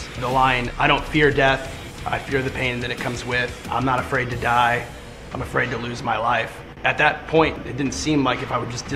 The line, I don't fear death, I fear the pain that it comes with. I'm not afraid to die. I'm afraid to lose my life. At that point, it didn't seem like if I would just